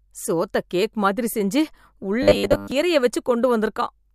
சோத்தக் cake மாதிரி செஞ்சு, உள்ள ஏதோ கீரைய வெச்சு கொண்டுவந்துருக்கான்...